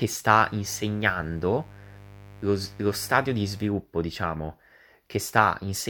sta insegnando, lo, lo stadio di sviluppo, diciamo, che sta